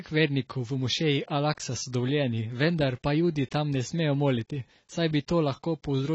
vernikov v mošeji al Aksa so dovoljeni, vendar pa Judi tam ne smejo moliti, saj bi to lahko